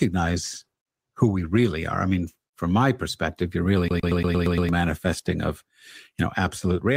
recognize who we really are. I mean, from my perspective, you're really manifesting of, you know, absolute